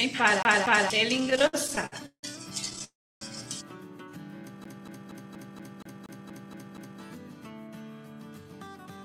parar até ele engrossar.